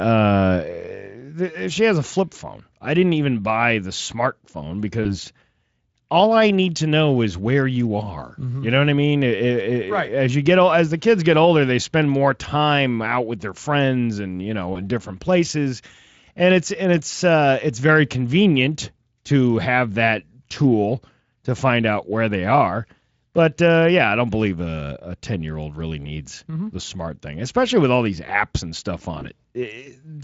Uh, she has a flip phone. I didn't even buy the smartphone because all I need to know is where you are. Mm-hmm. You know what I mean? It, it, right. As you get as the kids get older, they spend more time out with their friends and you know in different places, and it's and it's uh, it's very convenient to have that tool to find out where they are. But uh, yeah, I don't believe a ten year old really needs mm-hmm. the smart thing, especially with all these apps and stuff on it.